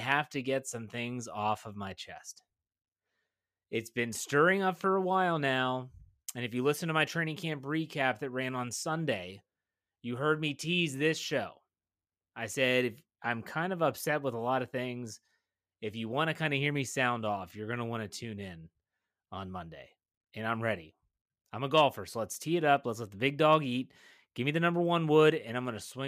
have to get some things off of my chest. It's been stirring up for a while now. And if you listen to my training camp recap that ran on Sunday, you heard me tease this show. I said, I'm kind of upset with a lot of things, if you want to kind of hear me sound off, you're going to want to tune in on Monday. And I'm ready. I'm a golfer, so let's tee it up. Let's let the big dog eat. Give me the number one wood, and I'm going to swing